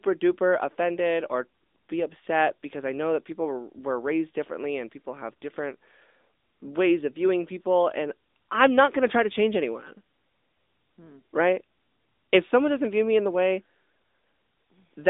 duper offended or be upset because I know that people were, were raised differently and people have different ways of viewing people, and I'm not gonna try to change anyone. Hmm. Right? If someone doesn't view me in the way